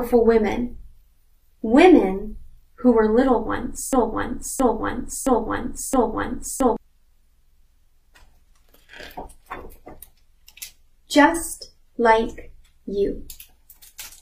women, women who were little ones. Just like you.